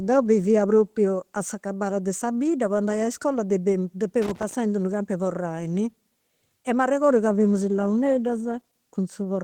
deu bivia propriu a s'acabada de sa bidda, po andai a iscola depemus passai in d'unu camp'e e m'arregodu chi faimus is launeddas, cun su